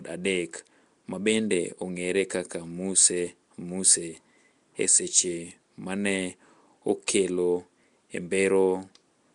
adek, ma bende ong'ere kaka Muse Muse, e seche ma ne okelo e mbero